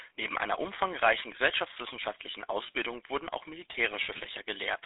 Neben einer umfangreichen gesellschaftswissenschaftlichen Ausbildung wurden auch militärische Fächer gelehrt.